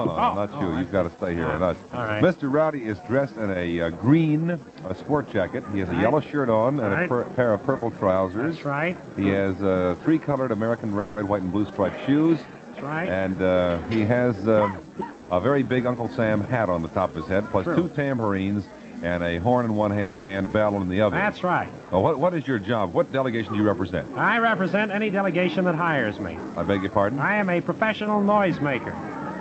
no, no, oh. not you. Oh, You've got to stay here. Not... All right. Mr. Rowdy is dressed in a uh, green a sport jacket. He has right. a yellow shirt on and right. a pair of purple trousers. That's right. He has uh, three colored American red, white, and blue striped shoes. That's right. And uh, he has uh, a very big Uncle Sam hat on the top of his head, plus True. two tambourines and a horn in one hand bell in the other. That's right. Well, what, what is your job? What delegation do you represent? I represent any delegation that hires me. I beg your pardon? I am a professional noisemaker.